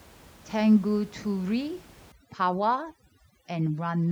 Tanguturi Pawan and